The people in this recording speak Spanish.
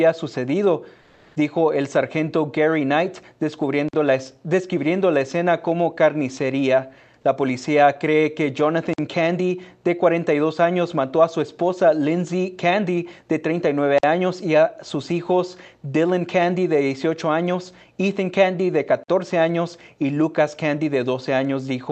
sucedido dijo el sargento Gary Knight, descubriendo la, describiendo la escena como carnicería. La policía cree que Jonathan Candy, de 42 años, mató a su esposa Lindsay Candy, de 39 años, y a sus hijos Dylan Candy, de 18 años, Ethan Candy, de 14 años, y Lucas Candy, de 12 años, dijo